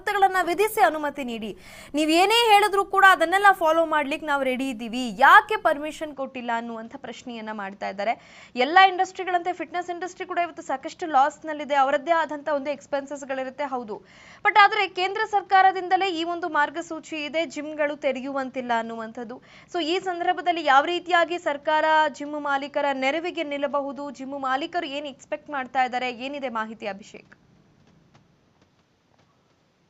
ಷರತ್ತುಗಳನ್ನು ವಿಧಿಸಿ ಅನುಮತಿ ನೀಡಿ ನೀವು ಏನೇ ಹೇಳಿದ್ರೂ ಕೂಡ ಅದನ್ನೆಲ್ಲ ಫಾಲೋ ಮಾಡ್ಲಿಕ್ಕೆ ನಾವು ರೆಡಿ ಇದ್ದೀವಿ ಯಾಕೆ ಪರ್ಮಿಷನ್ ಕೊಟ್ಟಿಲ್ಲ ಅನ್ನುವಂಥ ಪ್ರಶ್ನೆಯನ್ನು ಮಾಡ್ತಾ ಇದ್ದಾರೆ ಎಲ್ಲ ಇಂಡಸ್ಟ್ರಿಗಳಂತೆ ಫಿಟ್ನೆಸ್ ಇಂಡಸ್ಟ್ರಿ ಕೂಡ ಇವತ್ತು ಸಾಕಷ್ಟು ಲಾಸ್ನಲ್ಲಿದೆ ಅವರದ್ದೇ ಆದಂಥ ಒಂದು ಎಕ್ಸ್ಪೆನ್ಸಸ್ಗಳಿರುತ್ತೆ ಹೌದು ಬಟ್ ಆದರೆ ಕೇಂದ್ರ ಸರ್ಕಾರದಿಂದಲೇ ಈ ಒಂದು ಮಾರ್ಗಸೂಚಿ ಇದೆ ಜಿಮ್ಗಳು ತೆರೆಯುವಂತಿಲ್ಲ ಅನ್ನುವಂಥದ್ದು ಸೊ ಈ ಸಂದರ್ಭದಲ್ಲಿ ಯಾವ ರೀತಿಯಾಗಿ ಸರ್ಕಾರ ಜಿಮ್ ಮಾಲೀಕ ಮಾಲೀಕರ ನೆರವಿಗೆ ನಿಲ್ಲಬಹುದು ಜಿಮ್ಮು ಮಾಲೀಕರು ಏನು ಎಕ್ಸ್ಪೆಕ್ಟ್ ಮಾಡ್ತಾ ಇದ್ದಾರೆ ಏನಿದೆ ಮಾಹಿತಿ ಅಭಿಷೇಕ್